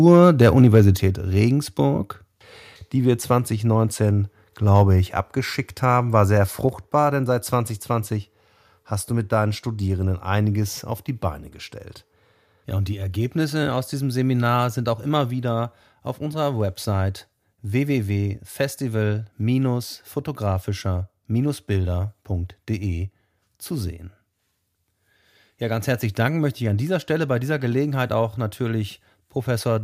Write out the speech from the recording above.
der Universität Regensburg, die wir 2019, glaube ich, abgeschickt haben, war sehr fruchtbar, denn seit 2020 hast du mit deinen Studierenden einiges auf die Beine gestellt. Ja, und die Ergebnisse aus diesem Seminar sind auch immer wieder auf unserer Website www.festival-fotografischer-bilder.de zu sehen. Ja, ganz herzlich danken möchte ich an dieser Stelle bei dieser Gelegenheit auch natürlich Professor